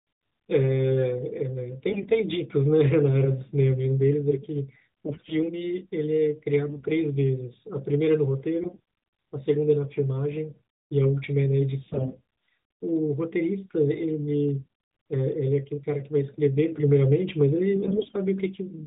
É, é, tem, tem ditos, né, na área do cinema, e um deles é que o filme ele é criado três vezes. A primeira é no roteiro, a segunda é na filmagem e a última é na edição. O roteirista, ele é, ele é aquele cara que vai escrever primeiramente, mas ele não sabe o que que vai